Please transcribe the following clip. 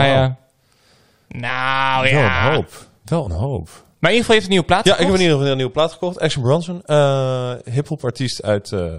ja. Nou ja. Wel een hoop. Wel hoop. Maar in ieder geval heeft een nieuwe plaat ja, ik heb in ieder geval een nieuwe plaat gekocht. Action Bronson. Uh, eh, hip-hop artiest uit eh,